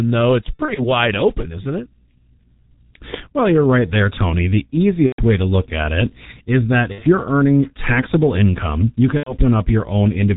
though, it's pretty wide open, isn't it? Well, you're right there, Tony. The easiest way to look at it is that if you're earning taxable income, you can open up your own